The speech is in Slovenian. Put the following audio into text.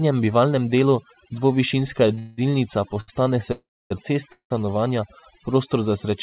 bivalnem delu, dvovišinska jedilnica postane srce stanovanja, prostor za